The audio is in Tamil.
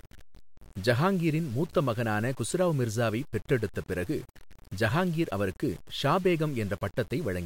ஜஹாங்கிரின் மூத்த மகனான குஸ்ராவ் மிர்சாவை பெற்றெடுத்த பிறகு ஜஹாங்கிர் அவருக்கு ஷா பேகம் என்ற பட்டத்தை